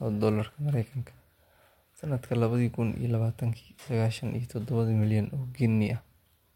oo dollarka mareykanka ah sanadka labadi kuun iyo labatanki(sagashan iyo todoba milyan oo ginii ah).